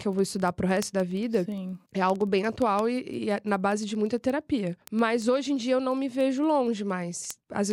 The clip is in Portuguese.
que eu vou estudar pro resto da vida. Sim. É algo bem atual e, e é na base de muita terapia. Mas hoje em dia eu não me vejo longe mais. Às vezes